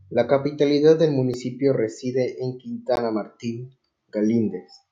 La capitalidad del municipio reside en Quintana-Martín Galíndez.